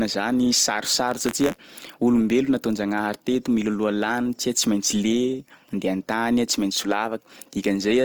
zany sarosarotry satsia olombelo nataon-Jagnahary teto miloloha lanitry iha tsy maintsy le.., mandeha an-tany iha tsy maintsy solafaky, dikan'izay iha